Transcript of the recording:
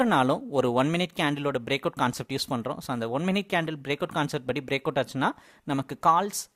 நாளும் ஒரு one minute கேண்டிலோட பிரேக் அவுட் கான்செப்ட் யூஸ் பண்ணுறோம் ஸோ அந்த one minute candle break out concept படி பிரேக் அவுட் ஆச்சுன்னா நமக்கு கால்ஸ்